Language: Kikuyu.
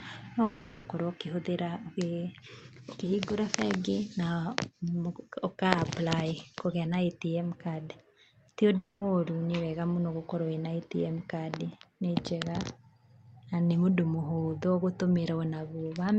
gũkorwo ũkĩhũthira, ĩĩ. Ũkĩhingũra bengi na ũka apply kũgĩa na atm card. Ti ũndũ mũũru nĩwega mũno gũkorwo wĩna atm card, nĩ njega. Na nĩ ũndũ mũhũthũ gũtũmĩra o naguo,